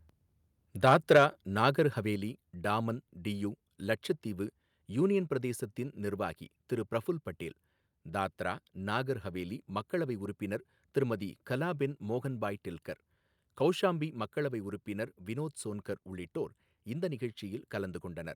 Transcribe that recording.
Dadra, Nagar Haveli, Daman, Diu, Lakshadweep, union பிரதேசத்தின் நிர்வாகி திரு பிரஃபுல் படேல், தாத்ரா, நாகர் ஹவேலி, மக்களவை உறுப்பினர் திருமதி கலாபென் மோகன்பாய் டெல்கர், கௌஷாம்பி மக்களவை உறுப்பினர் வினோத் சோன்கர் உள்ளிட்டோர் இந்த நிகழ்ச்சியில் கலந்து கொண்டனர்